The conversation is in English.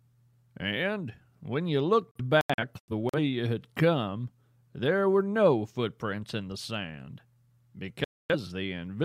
And when you looked back the way you had come, there were no footprints in the sand, because the